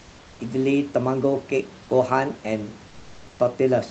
Idili Tamago Kake Gohan and Tortillas